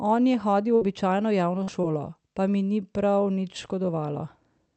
On je hodil v običajno javno šolo: 'Pa mi ni prav nič škodovalo.